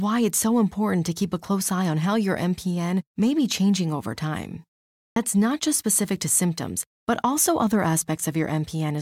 why it's so important to keep a close eye on how your MPN may be changing over time. That's not just specific to symptoms, but also other aspects of your MPN